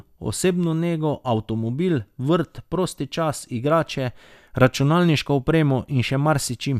osebno nego, avtomobil, vrt, prosti čas, igrače, računalniško opremo in še marsičim.